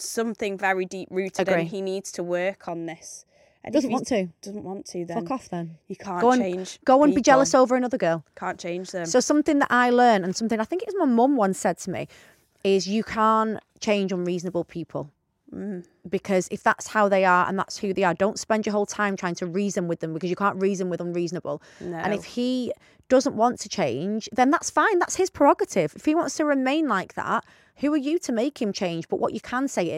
something very deep rooted, and he needs to work on this. And doesn't want to. Doesn't want to. Then fuck off. Then you can't go and, change. Go and people. be jealous over another girl. Can't change them. So something that I learned, and something I think it was my mum once said to me is you can't change unreasonable people. Mm. Because if that's how they are and that's who they are, don't spend your whole time trying to reason with them because you can't reason with unreasonable. No. And if he doesn't want to change, then that's fine. That's his prerogative. If he wants to remain like that, who are you to make him change? But what you can say